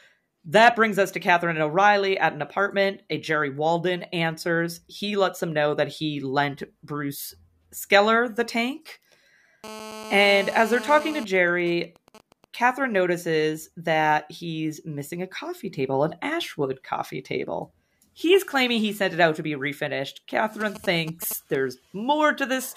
That brings us to Catherine and O'Reilly at an apartment. A Jerry Walden answers. He lets them know that he lent Bruce Skeller the tank and as they're talking to Jerry, Catherine notices that he's missing a coffee table, an Ashwood coffee table. He's claiming he sent it out to be refinished. Catherine thinks there's more to this